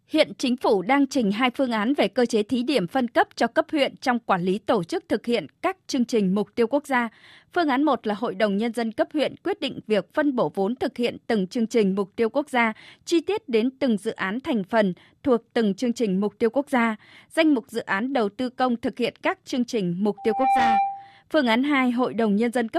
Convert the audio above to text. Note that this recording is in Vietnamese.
Hiện chính phủ đang trình hai phương án về cơ chế thí điểm phân cấp cho cấp huyện trong quản lý tổ chức thực hiện các chương trình mục tiêu quốc gia. Phương án 1 là Hội đồng Nhân dân cấp huyện quyết định việc phân bổ vốn thực hiện từng chương trình mục tiêu quốc gia, chi tiết đến từng dự án thành phần thuộc từng chương trình mục tiêu quốc gia, danh mục dự án đầu tư công thực hiện các chương trình mục tiêu quốc gia. Phương án 2, Hội đồng Nhân dân cấp